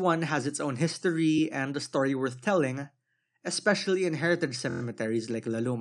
one has its own history and a story worth telling, especially in heritage cemeteries like La